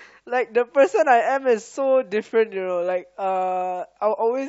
like the person I am is so different you know like uh I will always